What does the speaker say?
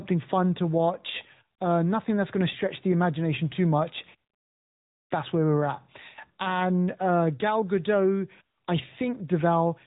something fun to watch. Uh, nothing that's going to stretch the imagination too much. That's where we're at. And uh, Gal Gadot, I think, Deval,